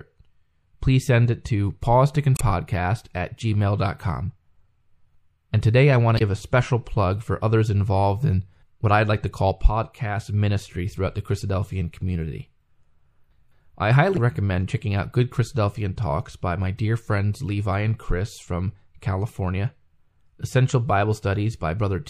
it please send it to pause to consider podcast at gmail.com. And today I want give a special plug for others involved in what I'd like to call podcast ministry throughout the Christadelphian community. I highly recommend checking out Good Christadelphian Talks by my dear friends Levi and Chris from California, Essential Bible Studies by Brother